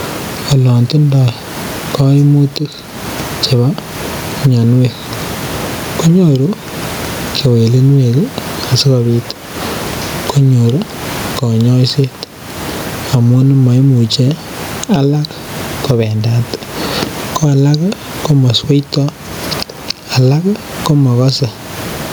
olon tindoo koimutik chebo myonweek konyoru kewelinweek asigobiit konyoor koinyoiset amuun moimuche alaak kobendaat, ko alak komosweitoo alak iih komogose